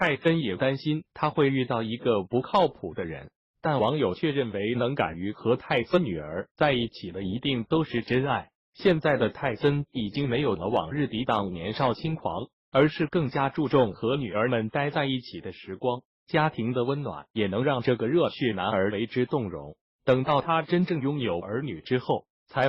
泰森也担心他会遇到一个不靠谱的人，但网友却认为能敢于和泰森女儿在一起的，一定都是真爱。现在的泰森已经没有了往日抵挡年少轻狂，而是更加注重和女儿们待在一起的时光，家庭的温暖也能让这个热血男儿为之动容。等到他真正拥有儿女之后。才